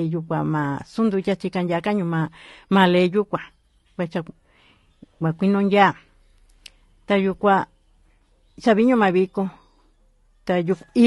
yuu kua ma'a xunyukia chika yakia ñuu ma'a maleyu kuá vecha kua kii yun ya'á tayuu kua tayiño makikó ta yuu